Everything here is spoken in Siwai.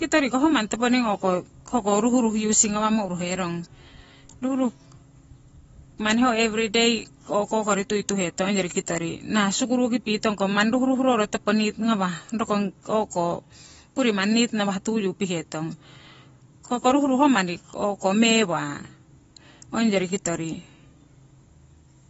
kioriko ho manni toponing o'ko ho ruhruh using ngawamo uruherong, ruhruh manni ho every day o'ko kori tui tuhetong onyori kitori nah sukuruki pitongko manni ruhruh roro topo neat ngawha rokong o'ko puri manni neat ngawha tuyu pihetong. Hoko ruhruh ho manni mewa onyori kitori.